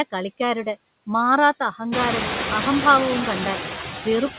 കളിക്കാരുടെ മാറാത്ത അഹങ്കാരവും അഹംഭാവവും കണ്ടാല്‍ വെറുപ്പു